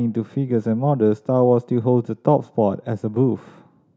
into figures and models Star Wars still holds the top spot as a booth